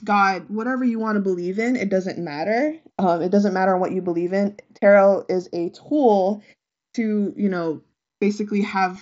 God, whatever you want to believe in, it doesn't matter. Um, it doesn't matter what you believe in. Tarot is a tool to, you know, basically have